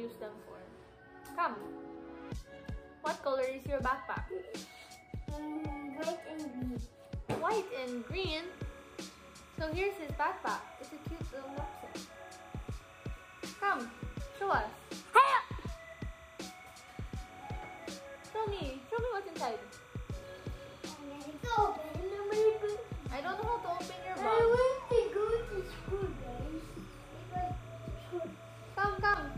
use them for. Come. What color is your backpack? white and green. White and green? So here's his backpack. It's a cute little knapsack. Come, show us. Hiya! Show me. Show me what's inside. i open my book. I don't know how to open your box. I want to go to school, guys. Come, come,